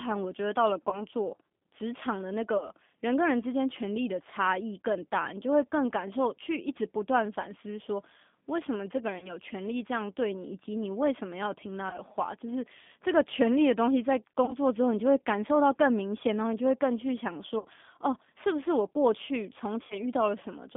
含我觉得到了工作职场的那个人跟人之间权力的差异更大，你就会更感受去一直不断反思说。为什么这个人有权利这样对你，以及你为什么要听他话？就是这个权利的东西，在工作之后，你就会感受到更明显，然后你就会更去想说：哦，是不是我过去从前遇到了什么